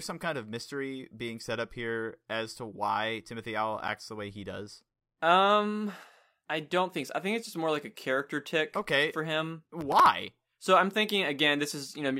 some kind of mystery being set up here as to why Timothy Owl acts the way he does? Um, I don't think so. I think it's just more like a character tick. Okay. For him. Why? So I'm thinking again. This is you know